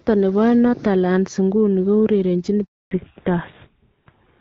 nebo Norterlands inguuni kourerenchin Besiktas